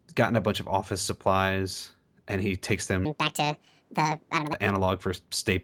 gotten a bunch of office supplies and he takes them back to the I don't know the analog for Staples,